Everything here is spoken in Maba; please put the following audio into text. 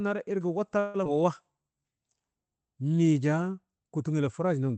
wanara irka wawa, mii jaa kutuŋule furach nun